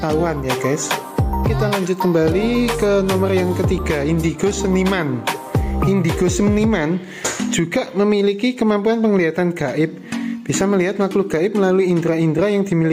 pengetahuan ya guys. Kita lanjut kembali ke nomor yang ketiga, Indigo Seniman. Indigo Seniman juga memiliki kemampuan penglihatan gaib, bisa melihat makhluk gaib melalui indera-indera yang